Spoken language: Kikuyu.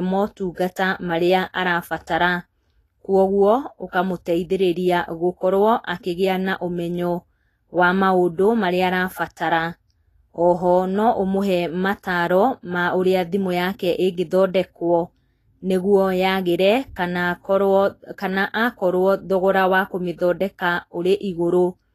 motungata marĩa arabatara. Kũoguo ũkamũteithĩrĩria gũkorwo akĩgĩa na ũmenyo wa maũndũ marĩa arabatara. O ho no ũmũhe mataro ma ũrĩa thimũ yake ĩngĩthondekwo, nĩguo yagĩre kana akorwo thogora wa kũmĩthondeka ũrĩ igũrũ,